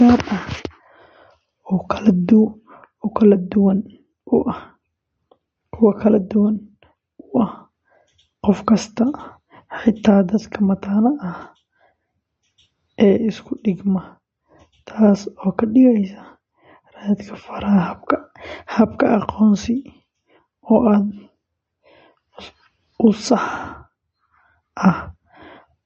gaar ah u kala duwan u ah qof kasta, xitaa dadka mataanaha ah ee isku dhigma, taas oo ka dhigaysa raadadka faraha hab aqoonsi oo aad u sax ah